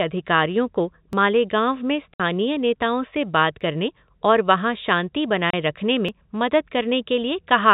अधिकारियों को मालेगाँव में स्थानीय नेताओं से बात करने और वहाँ शांति बनाए रखने में मदद करने के लिए कहा